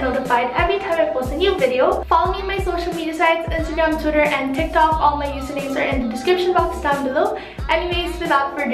notified every time I post a new video. Follow me on my social media sites, Instagram, Twitter, and TikTok. All my usernames are in the description box down below. Anyways, without further